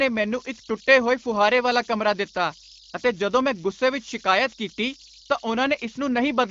ਨੇ ਮੈਨੂੰ ਇੱਕ ਟੁੱਟੇ ਹੋਏ ਫੁਹਾਰੇ ਵਾਲਾ ਕਮਰਾ ਦਿੱਤਾ ਅਤੇ ਜਦੋਂ ਮੈਂ ਗੁੱਸੇ ਵਿੱਚ ਸ਼ਿਕਾਇਤ ਕੀਤੀ ਤਾਂ ਉਹਨਾਂ ਨੇ ਇਸ ਨੂੰ ਨਹੀਂ